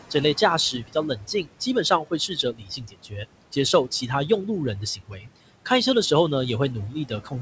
这类驾驶比较冷静，基本上会试着理性解决，接受其他用路人的行为。开车的时候呢，也会努力的控